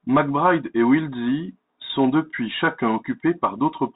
McBride et Wiltzie sont depuis chacun occupés par d'autres